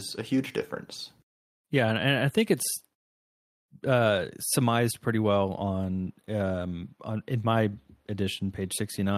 a huge difference. Yeah, and I think it's uh, surmised pretty well on um, on in my edition, page sixty